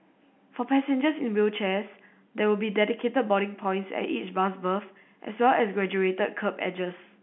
for passengers in wheelchairs there will be dedicated boarding points at each bus berth as well as graduated kerb edges